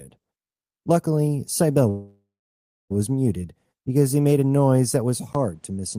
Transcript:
Luckily, Sabel was muted because he made a noise that was hard to misinterpret.